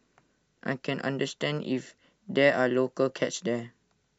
I can understand if there are local cats there